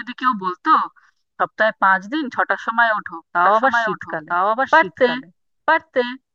যদি কেউ বলতো সপ্তাহে পাঁচ দিন ছটার সময় ওঠো তাও আবার শীতকালে পারতে